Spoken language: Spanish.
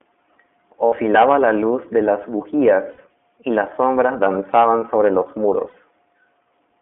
oscilaba la luz de las bujías, y las sombras danzaban sobre los muros.